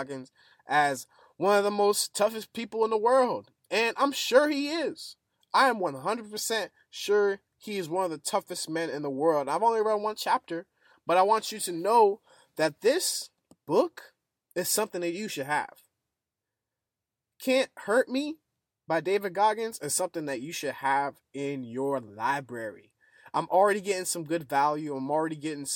Goggins as one of the most toughest people in the world and I'm sure he is. I am 100% sure he is one of the toughest men in the world. I've only read one chapter, but I want you to know that this book is something that you should have. Can't Hurt Me by David Goggins is something that you should have in your library. I'm already getting some good value. I'm already getting